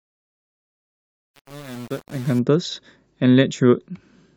Mandai Avenue Animal and Bird Encounters and Lange Road